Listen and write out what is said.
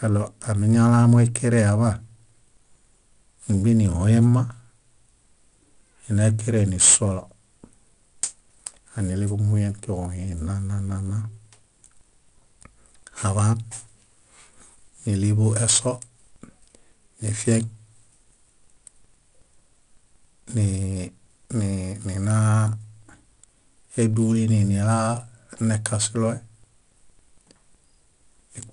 kaɭo amiñalamu ékerẽhe aḃaan, nímbienihuyẽ ma, nina ékerẽhe nisuolo, ánileḃuhuyẽ kuġuhĩ nna nna nna nna, aḃaan níliḃu eso nifieŋ, nii- nii- ninaa édunini nilanekasuloe,